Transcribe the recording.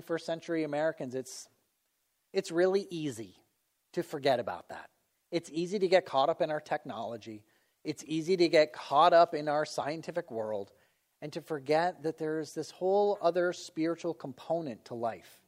century Americans, it's, it's really easy to forget about that. It's easy to get caught up in our technology, it's easy to get caught up in our scientific world, and to forget that there's this whole other spiritual component to life,